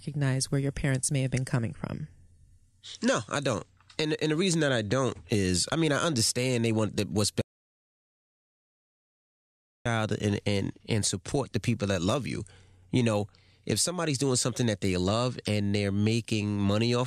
recognize where your parents may have been coming from. No, I don't. And, and the reason that I don't is, I mean, I understand they want the, what's best child and, and, and support the people that love you. You know, if somebody's doing something that they love and they're making money off